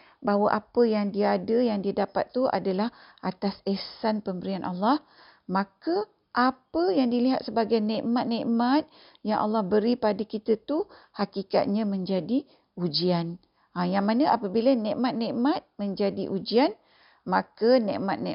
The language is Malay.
bahawa apa yang dia ada yang dia dapat tu adalah atas ihsan pemberian Allah maka apa yang dilihat sebagai nikmat-nikmat yang Allah beri pada kita tu hakikatnya menjadi ujian. Ha, yang mana apabila nikmat-nikmat menjadi ujian, maka nikmat-nikmat